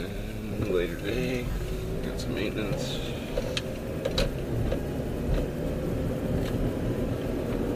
then later today, got some maintenance.